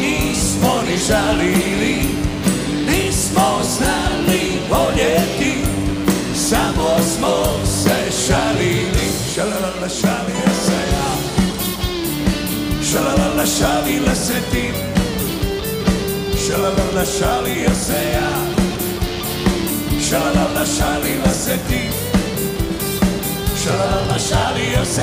nismo ni žalili Nismo znali voljeti Samo smo se šalili Šalala šalila se ja Šalala šalila se ti Shalalala shali yaseya Shalalala shali laseti Shalalala shali